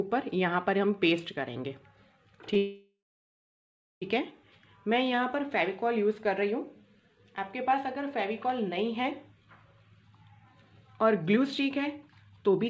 ऊपर यहाँ पर हम पेस्ट करेंगे ठीक है मैं यहाँ पर फेविकॉल यूज़ कर रही हूँ आपके पास अगर फेविकॉल नहीं है और ग्लू स्टिक है तो भी